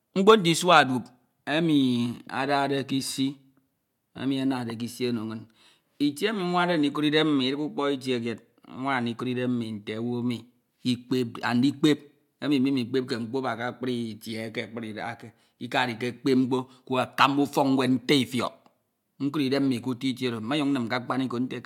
Mkpo nte isua dup emi adade ke isi emi anade ke isi ono min. Itie emi nwansae ndikud iden mi wana ndikud idem minte owu emi ikpepte, andikpep emi mimikpepke aba mkpo ke akpri itie ke akpri idaha eke, ikade ikekpep mkpo ke akamba ufok nwad nta ifiok. Nkud idem mi ke uto itie oro, monyuñ nnim ke akpomiko nte